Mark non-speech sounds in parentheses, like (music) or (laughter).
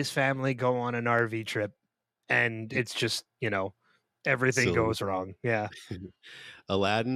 family go on an RV trip, and it's just you know everything goes wrong. Yeah, (laughs) Aladdin